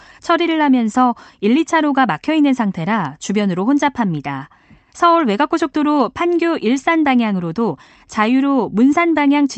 처리를 하면서 1, 2차로가 막혀 있는 상태라 주변으로 혼잡합니다. 서울 외곽고속도로 판교 일산 방향으로도 자유로 문산 방향